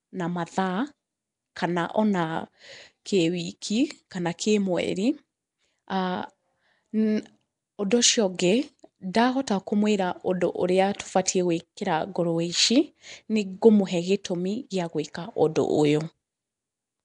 na mathaa, kana ona kĩwiki kana kĩmweri, ũndũ ũcio ũngĩ ndahota kũmwĩra ũndũ ũrĩa tũbatiĩ gũĩkĩra ngũrũwe ici nĩ ngũmũhe gĩtũmi gĩa gũĩka ũndũ ũyũ.